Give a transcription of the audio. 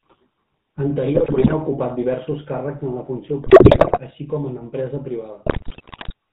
Anteriorment ha ocupat diversos càrrecs en la funció pública així com en empresa privada.